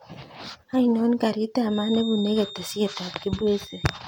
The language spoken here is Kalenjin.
Ainon karit ab maat nebune ketesiet ab kibwezi